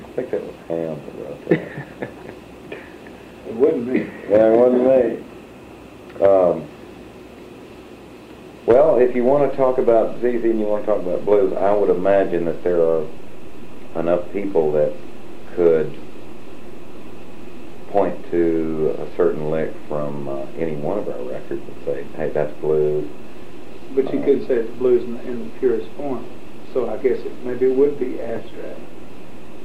think that was Ham that wrote that. it wasn't me. Yeah, it wasn't me. Um, well, if you want to talk about ZZ and you want to talk about blues, I would imagine that there are enough people that could point to a certain lick from uh, any one of our records and say, hey, that's blues. But you uh, could say it's blues in the, in the, purest form. So I guess it, maybe it would be abstract.